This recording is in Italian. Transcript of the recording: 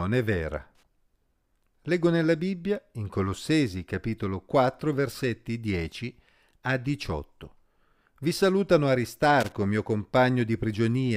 vera. Leggo nella Bibbia in Colossesi capitolo 4 versetti 10 a 18. Vi salutano Aristarco, mio compagno di prigionia,